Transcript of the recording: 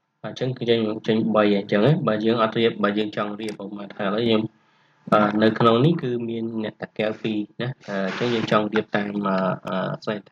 អញ្ចឹងគឺយើងយើងចេញ3អញ្ចឹងបើយើងអត់រៀបបើយើងចង់រៀបប្រហែលថាឥឡូវខ្ញុំបាទនៅក្នុងនេះគឺមានអ្នកតាកែវ2ណាអញ្ចឹងយើងចង់រៀបតាមស្វែងត